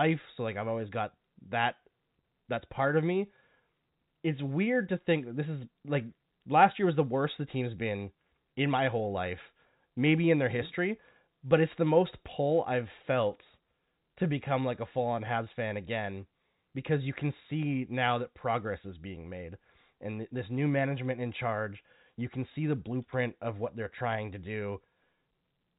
life. So like I've always got that that's part of me it's weird to think that this is like last year was the worst the team's been in my whole life, maybe in their history, but it's the most pull I've felt to become like a full on Habs fan again because you can see now that progress is being made and th- this new management in charge, you can see the blueprint of what they're trying to do.